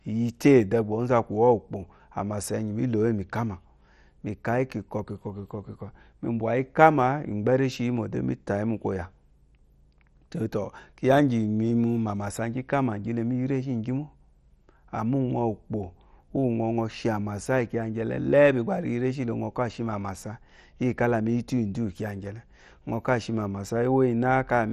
ùkpó tó amasa inyi kikókíkó kì bɔyì kà má igbè réshi yimò ɛkèyì kí táyí mù kóyá té tòn kiyá gì ìmí mà màsá gì kámà lòmi réshímí ámásá ɛwó